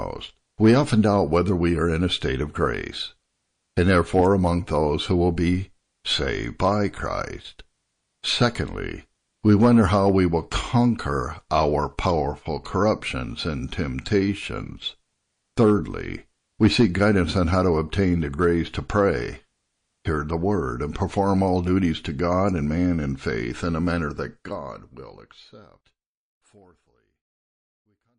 we often doubt whether we are in a state of grace, and therefore among those who will be saved by Christ. Secondly, we wonder how we will conquer our powerful corruptions and temptations. Thirdly, we seek guidance on how to obtain the grace to pray, hear the word, and perform all duties to God and man in faith in a manner that God will accept. Fourthly, we